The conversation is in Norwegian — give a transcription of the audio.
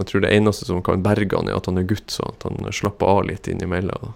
Jeg tror det eneste som kan berge han er at han er gutt sånn at han slapper av litt innimellom, da.